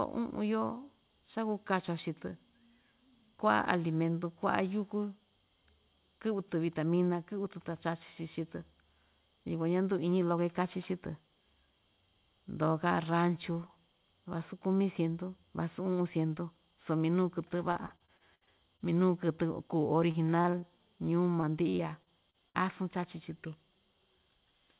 u'un yoo cha kuu kachi‑yo chii‑tɨ kua'a alimentu, kua'a yukú kɨ'vɨ‑tɨ vitamina, kɨ'vɨ‑tɨ ta chachi‑chi chii‑tɨ yukuan ña‑nduiñi loké kachi chii‑tɨ ndoo‑ka ranchu vasu kumi siendu, vasu u'un siendu, so minuu kɨtɨ va'a minuu kɨtɨ kuu original ñuu maa‑ndi iya asɨɨn chachi chii‑tɨ